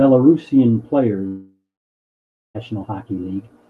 Belarusian players National Hockey League